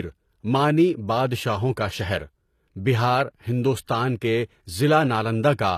معنی 'بادشاہوں کا شہر'، بہار، ہندوستان کے ضلع نالندہ کا